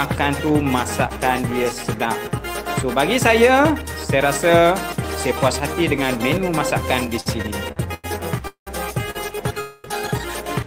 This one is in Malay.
makan tu masakan dia sedap. So bagi saya, saya rasa saya puas hati dengan menu masakan di sini.